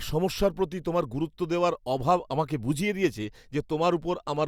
সমস্যার প্রতি তোমার গুরুত্ব দেওয়ার অভাব আমাকে বুঝিয়ে দিয়েছে যে তোমার উপর আমার